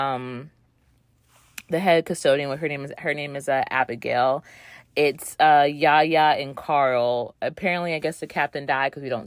um, the head custodian. What her name is? Her name is uh, Abigail. It's uh, Yaya and Carl. Apparently, I guess the captain died because we don't